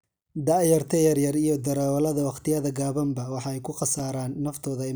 da’yarta yar yar iyo darawalada wakhtiyada gaaban ba waxa ay ku khasaaraan naftotha in